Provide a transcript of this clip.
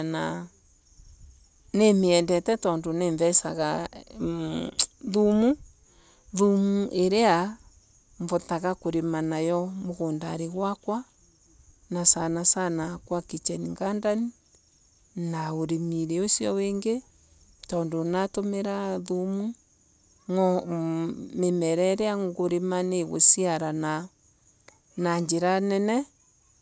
na nimiendete tondu niivesaga thumu thumu iria votaga kurima nayo mugundari gwaka na sana sana kwa kichen nganden na urimiri usio wingi. Tondu natumira thumu. mimera iria ngutumira niigusiara na njira nene.